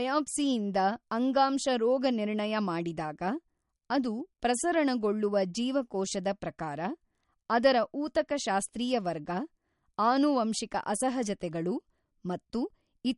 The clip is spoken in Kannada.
ಬಯಾಪ್ಸಿಯಿಂದ ಅಂಗಾಂಶ ರೋಗನಿರ್ಣಯ ಮಾಡಿದಾಗ, ಅದು ಪ್ರಸರಣಗೊಳ್ಳುವ ಜೀವಕೋಶದ ಪ್ರಕಾರ, ಅದರ ಊತಕಶಾಸ್ತ್ರೀಯ ವರ್ಗ, ಆನುವಂಶಿಕ ಅಸಹಜತೆಗಳು ಮತ್ತು